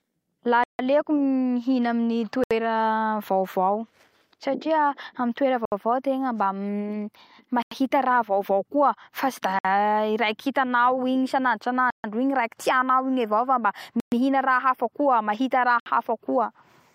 La aleoko mihina my toera vaovao satria amy toera vaovao ategna mba mahita raha vaovao koa fa tsy da i raiky hitanao igny sanandro sandro igny raiky tianao igny avao fa mba mihina raha hafa koa mahita raha hafa koa